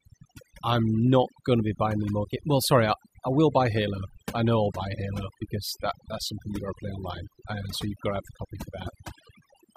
I'm not going to be buying any more games. Well, sorry, I, I, will buy Halo. I know I'll buy Halo because that, that's something you got to play online. Uh, so you've got to have the copy for that.